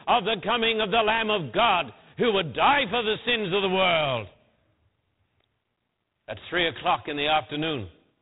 of the coming of the Lamb of God who would die for the sins of the world. At three o'clock in the afternoon,